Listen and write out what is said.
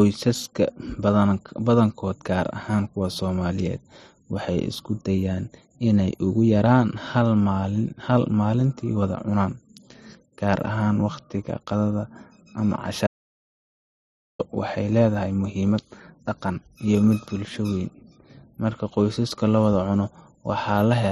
qoysaska badankood, gaar ahaan kuwa Soomaaliyeed, waxay isku dayaan inay ugu yaraan hal mar maalintii wada cunaan, gaar ahaan waqtiga qadada ama cashada. waxay leedahay muhiimad dhaqan iyo mid bulsho oo weyn. Marka qoys la wada cuno, waxaa la